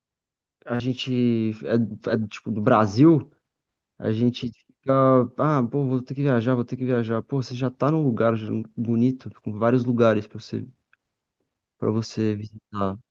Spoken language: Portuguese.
a gente é, é, tipo, do Brasil, A gente fica, ah, pô, vou ter que viajar, vou ter que viajar. Pô, você já tá num lugar já bonito, com vários lugares pra você, para você visitar.